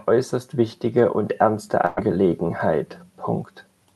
äußerst wichtige und ernste Angelegenheit.